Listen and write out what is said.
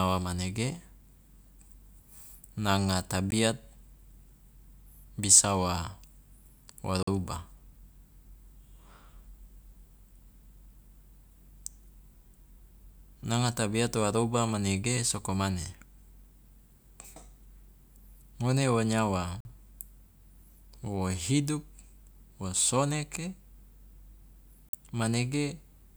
nyawa manege nanga tabiat bisa wa wa rubah, nanga tabiat wa roba manege soko mane, ngone wo nyawa wo hidup, wo soneke, manege